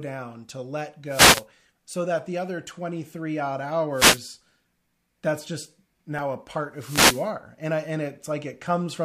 down, to let go, so that the other 23 odd hours, that's just now a part of who you are. And I, and it's like it comes from